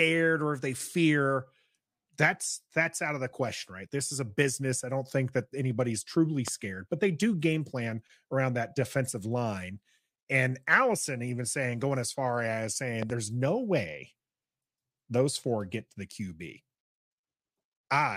scared or if they fear, that's that's out of the question, right? This is a business. I don't think that anybody's truly scared, but they do game plan around that defensive line. And Allison even saying, going as far as saying, there's no way those four get to the QB. I